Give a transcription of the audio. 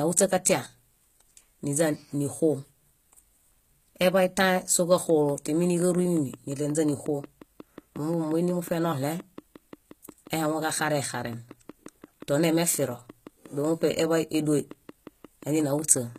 áhuśa katia, niźanixo. Eḃaetãe sóġaxoolo timi níġarumimi, niɭeniźa níxoo. Moin muṗe noɭẽ, ahaŋuġaxare xaren. Tonemefiro, dóo muṗe eḃay édoe. Añaini áhuśa,